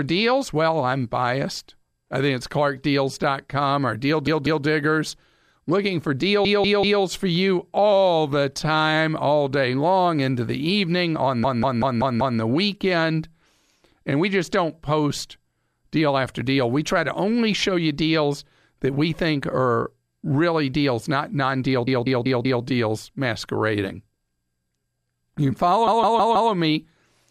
deals? Well, I'm biased. I think it's clarkdeals.com or Deal Diggers. Looking for deals for you all the time, all day long, into the evening, on the weekend. And we just don't post deal after deal. We try to only show you deals that we think are really deals, not non deal deals masquerading. You can follow me